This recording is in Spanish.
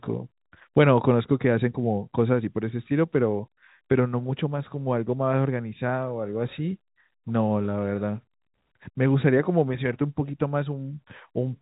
bueno, conozco que hacen como cosas así por ese estilo, pero, pero no mucho más como algo más organizado o algo así. No, la verdad. Me gustaría como mencionarte un poquito más un, un